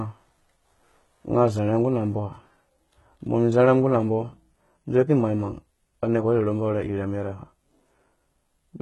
nga azarha nggu rambɔ, umum izarhanggu nambo indzowuku imang-mang anergwar ai rherhumbɔ irhi irhen iyere ha